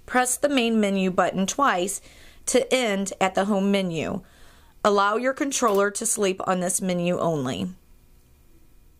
Press the main menu button twice to end at the home menu Allow your controller to sleep on this menu only.